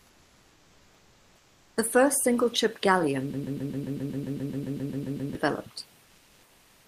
The first single-chip gallium developed.